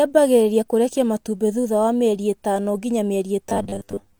ciambagirĩria kũrekia matumbĩ thutha wa mĩeri ĩtano nginya mĩeri ĩtandatũ.